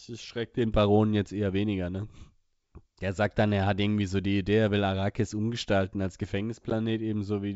schreckt den Baron jetzt eher weniger, ne? Der sagt dann, er hat irgendwie so die Idee, er will Arrakis umgestalten als Gefängnisplanet, ebenso wie